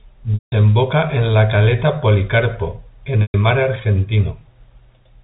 Desemboca en la caleta Policarpo, en mar Argentino.